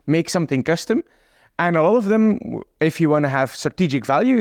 make something custom. And all of them, if you want to have strategic value,